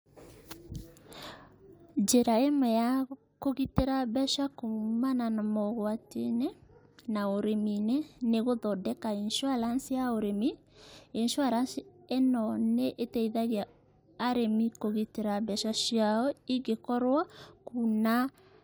Njĩra ĩmwe ya kũgitĩra mbeca kuumana na mogwatiinĩ na ũrĩmiinĩ nĩgũthondeka inssuarance ya ũrĩmi, inssuarance ĩno nĩ ĩteithagia arĩmi kũgitĩra mbeca ciao ingĩkorwo kuuma